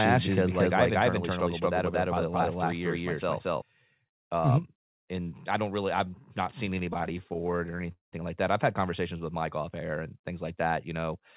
I ask you is because like I've internally struggled with that over the probably the last three years myself. Mm-hmm. Um, mm-hmm. And I don't really, I've not seen anybody for it or anything like that. I've had conversations with Mike off air and things like that, you know,